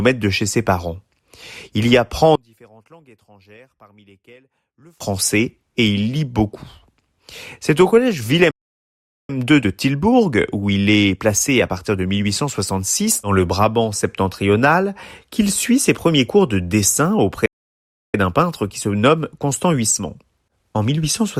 de chez ses parents. Il y apprend différentes langues étrangères, parmi lesquelles le français, et il lit beaucoup. C'est au collège Wilhelm II de Tilburg, où il est placé à partir de 1866 dans le Brabant septentrional, qu'il suit ses premiers cours de dessin auprès d'un peintre qui se nomme Constant Huissement. En 1868,